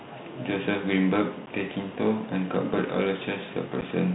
Joseph Grimberg Tay Chee Toh and Cuthbert Aloysius Shepherdson